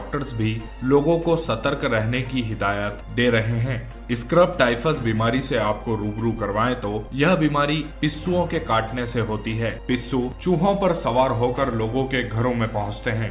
doctors भी लोगों को सतर्क रहने की हिदायत दे रहे हैं स्क्रब टाइफस बीमारी से आपको रूबरू करवाएं तो यह बीमारी पिस्सुओं के काटने से होती है पिस्सू चूहों पर सवार होकर लोगों के घरों में पहुंचते हैं